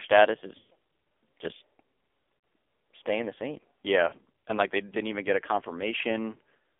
status is just staying the same." Yeah, and like they didn't even get a confirmation.